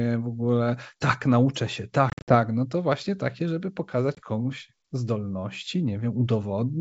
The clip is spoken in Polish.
w ogóle tak, nauczę się, tak, tak, no to właśnie takie, żeby pokazać komuś zdolności, nie wiem, udowodnić,